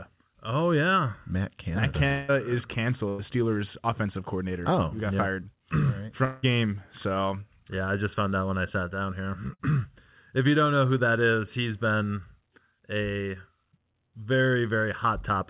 Oh yeah, Matt Canada. Matt Canada is canceled. The Steelers' offensive coordinator. Oh, who got yep. fired right. from game. So yeah, I just found out when I sat down here. if you don't know who that is, he's been a very very hot topic